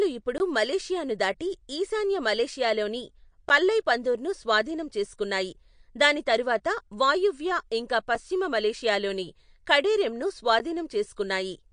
ఇప్పుడు మలేషియాను దాటి, ఈశాన్య మలేషియాలోని వల్లైపందూర్ను స్వాధీనం చేసుకున్నాయి, దాని తరువాత వాయువ్య ఇంకా పశ్చిమ మలేషియాలోని కడరెమ్ను స్వాధీనం చేసుకున్నాయి.